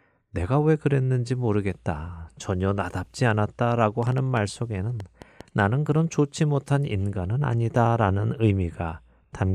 내가 왜 그랬는지 모르겠다. 전혀 나답지 않았다라고 하는 말 속에는 나는 그런 좋지 못한 인간은 아니다라는 의미가 담겨